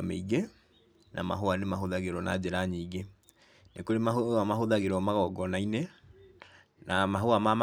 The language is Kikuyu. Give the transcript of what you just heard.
mĩingĩ, na mahúũ nĩ mahũthagĩrwo na njĩra nyingĩ, nĩ kũrĩ mahũa mahũthagĩrwo magongonainĩ, na mahũa ma